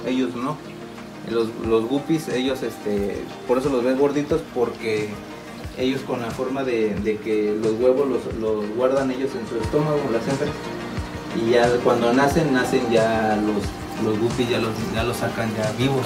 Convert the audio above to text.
ellos no. Los, los guppies, ellos, este, por eso los ven gorditos, porque ellos con la forma de, que los huevos los, los, guardan ellos en su estómago, las hembras, y ya cuando nacen, nacen ya los los guppies ya los, ya los sacan ya vivos.